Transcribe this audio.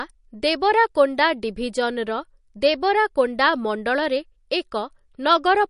ଦେବରାକୋଣ୍ଡା ଡିଭିଜନ୍‌ର ଦେବରାକୋଣ୍ଡା ମଣ୍ଡଳରେ ଏକ